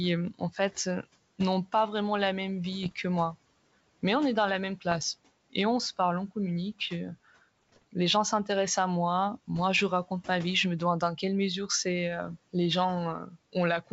en fait, n'ont pas vraiment la même vie que moi. Mais on est dans la même classe et on se parle, on communique. Les gens s'intéressent à moi. Moi, je raconte ma vie. Je me demande dans quelle mesure c'est euh, les gens euh, ont la